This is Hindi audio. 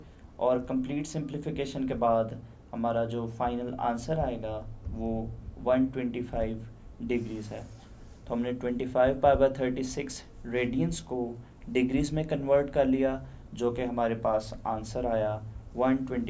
और कंप्लीट सिंप्लीफिकेशन के बाद हमारा जो फाइनल आंसर आएगा वो 125 डिग्रीज़ है तो हमने 25 पाई बाय थर्टी रेडियंस को डिग्रीज़ में कन्वर्ट कर लिया जो कि हमारे पास आंसर आया 125